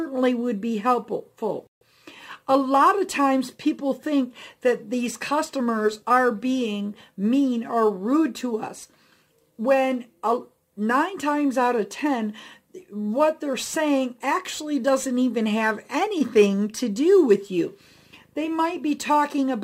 certainly would be helpful. A lot of times people think that these customers are being mean or rude to us. When a nine times out of ten, what they're saying actually doesn't even have anything to do with you. They might be talking